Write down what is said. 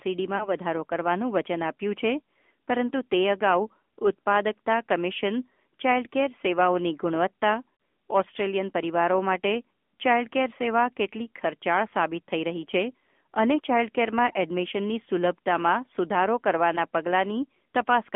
સબસિડીમાં વધારો કરવાનું વચન આપ્યું છે પરંતુ તે અગાઉ ઉત્પાદકતા કમિશન ચાઇલ્ડ કેર સેવાઓની ગુણવત્તા ઓસ્ટ્રેલિયન પરિવારો માટે ચાઇલ્ડ કેર સેવા કેટલી ખર્ચાળ સાબિત થઈ રહી છે અને ચાઇલ્ડ કેરમાં એડમિશનની સુલભતામાં સુધારો કરવાના પગલાંની તપાસ